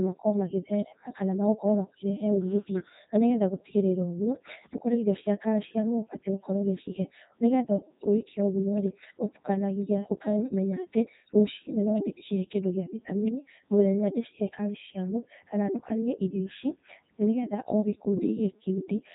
makorwo magĩtherema, kana magũkorwo makĩrehe umithio, nanĩgetha gũtigĩrĩra ũguo, nĩkũrĩ irio iria cia kaciamu ũbatiĩ gũkorwo ũgicihe, nĩgetha wĩke ũguo rĩ, ũtukanagia ũkameya atĩ, rũci-inĩ nondĩcihe kĩndũ gĩa vitamini, mũthenya ndĩcihe kaciamu, kana ndukanie irio ici, nĩgetha o gĩkundi o gĩkundi